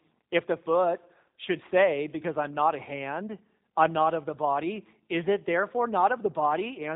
If the foot should say, Because I'm not a hand, I'm not of the body, is it therefore not of the body?